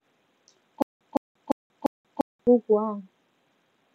ekuku ang